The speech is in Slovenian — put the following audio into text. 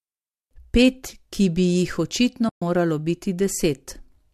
Pet, ki bi jih očitno moralo biti deset.